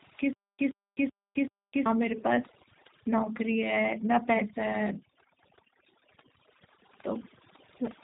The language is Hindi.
किस ना मेरे पास नौकरी है ना पैसा है तो